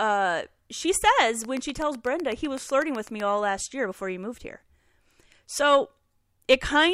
uh, she says when she tells Brenda, he was flirting with me all last year before he moved here. So it kind